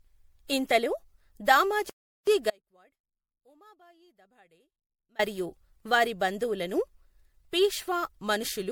ఇంతలో, దామాజీ మరియు వారి బంధువులను పీష్వా మనషులు